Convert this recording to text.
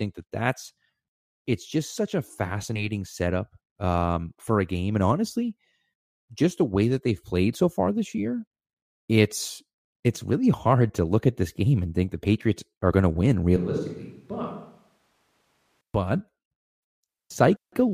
think that that's it's just such a fascinating setup um, for a game. And honestly, just the way that they've played so far this year, it's it's really hard to look at this game and think the Patriots are going to win realistically. But but